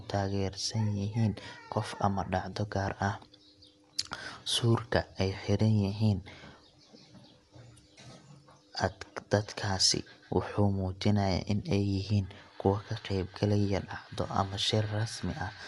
taageersan yihiin qof ama dhacdo gaar ah. Suudhka ay xiran yihiin dadkaasi wuxuu muujinayaa in ay yihiin kuwo ka qeyb galaya dhacdo ama shir rasmi ah,